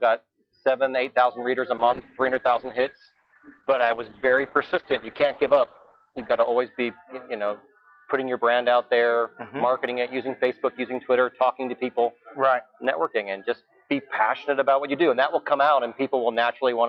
got seven, 8,000 readers a month, 300,000 hits. But I was very persistent. You can't give up. You've got to always be, you know, putting your brand out there, mm-hmm. marketing it, using Facebook, using Twitter, talking to people, right? Networking, and just be passionate about what you do, and that will come out, and people will naturally want